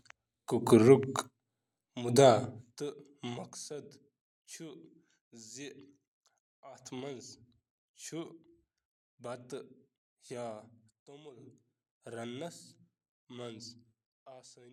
Cooker کَمہِ مقصدٕچ کٲم چھِ کران؟ توٚمُل کُکر چھِ کچنٕک سامان